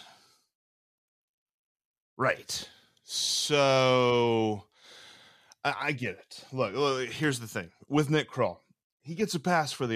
Right. So I, I get it. Look, look, here's the thing with Nick Krall. He gets a pass for the